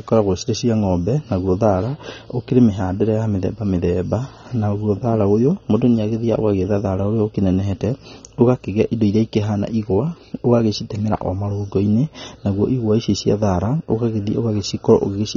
cigĩkoragwo cirĩ cia ng'ombe, naguo thara ũkĩrĩ mĩhandĩre ya mĩthemba mĩthemba, naguo thara ũyũ mũndũ nĩagĩthiyaga ũgagĩetha thara ũrĩa ũkĩnenehete ũgakĩgĩa indo irĩa ihana ĩgwa, ũgagĩcitemera o marũngũ-inĩ, naguo ĩgwa ici cia thara ũgagĩthiĩ ũgacithika